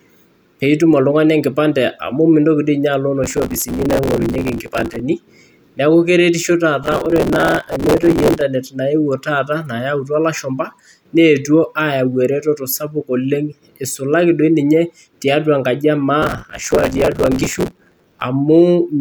piitum oltung'ani enkipande amu mintoki ninye oltung'ani, mintoki ninye alo inoi opisini naing'orunyeki inkipandeni neeku keretisho taata. Ore ena oitoi e internet naewuo taata nayautwa ilashumpa neetwo aayau eretoto sapuk oleng isulaki doi ninye tiatwa enkaji e maa ashu tiatwa nkishu amu